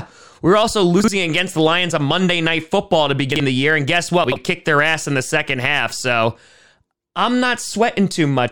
we are also losing against the Lions on Monday Night Football to begin the year. And guess what? We kicked their ass in the second half. So I'm not sweating too much